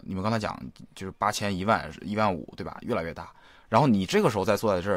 你们刚才讲，就是八千、一万、一万五，对吧？越来越大。然后你这个时候再坐在这儿